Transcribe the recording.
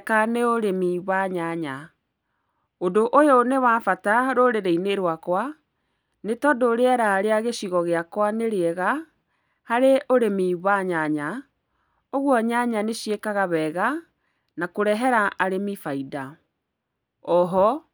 nĩ ũrĩmi wa nyanya. Ũndũ ũyũ nĩ wa bata rũrĩrĩ-inĩ rwaka nĩtondũ rĩera rĩa gĩcigo gĩakwa nĩ rĩega, harĩ ũrĩmi wa nyanya ũguo nyanya nĩ ciĩkaga wega na kũrehera arĩmi baida. Oho